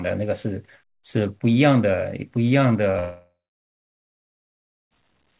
的那个是是不一样的，不一样的